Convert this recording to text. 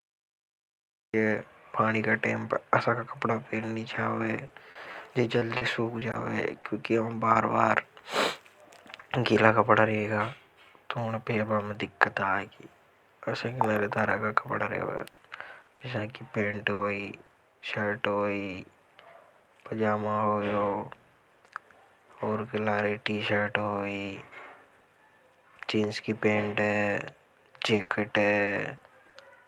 पचे पानी का टेम पे असा का कपड़ा पहनबो छावे। जो जल्दी सुख जावे, है क्योंकि हम बार-बार गिला कपड़ा रहेगा तो उन्हें फेरबा में दिक्कता आएगी असे कि। लेता रहेगा कपड़ा रहेगा। जैसा कि पेंट होई शर्ट होई पजामा होई हो और कि लारे टीशर्ट होई चींस की पेंट है जेकट है